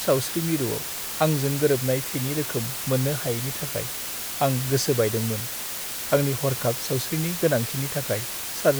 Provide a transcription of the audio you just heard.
सावस्रि मिरुआव आंजों गोरोबनाय थैनि रोखोम मोन्नो हायैनि थाखाय आं गोसो बायदोंमोन। आंनि हरखाब सावस्रिनि गोनांथिनि थाखाय